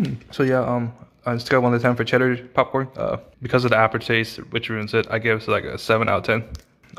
so yeah, um, I just got one the ten for cheddar popcorn. Uh, because of the aftertaste, which ruins it, I give it like a seven out of ten.